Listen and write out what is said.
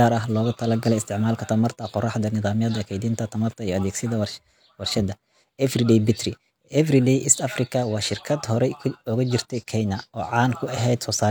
gar aah lo talagalay isticmalka tamarta qoraxda nidhamyada keydinta tamarta iyo adegsiga warshada Everday Betrry Everday East Africa wa shirkad horay ugujirta Kenya o caan ku eheed sosarista